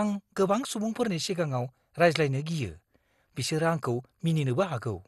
आं गोबां सुबुंफोरनि सिगाङाव रायज्लायनो गियो। बिसोरो आंखौ मिनिनोबो हागौ।